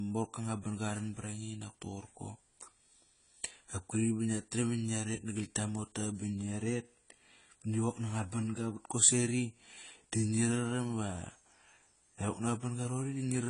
morka anga ban-ga qaran barange, inak toqorko. Dap kri ba ngia tram ingia ret nagal gia mota ba ngia ret ngi wok nanga ban-ga vat koseri da ngi naram va ngia wok nama ban-ga roqori da ngi